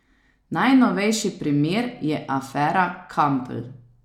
Najnovejši primer je afera Kampl.